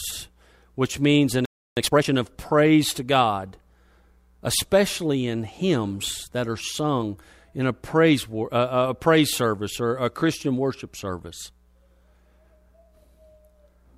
this, which means an expression of praise to God, especially in hymns that are sung in a praise, uh, uh, a praise service or a Christian worship service.